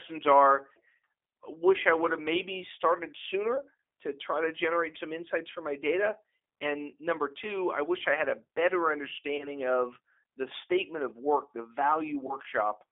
lessons are wish I would have maybe started sooner to try to generate some insights for my data and number 2, I wish I had a better understanding of the statement of work, the value workshop